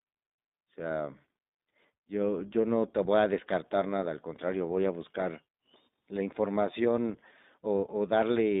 sea, Yo, yo no te voy a descartar nada, al contrario, voy a buscar la información o, o darle